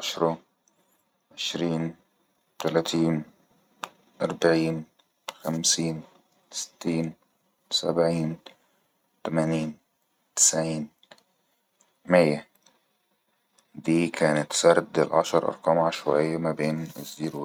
عشرة عشرين تلاتين اربعين خمسين ستين سبعين تمانين تسعين مية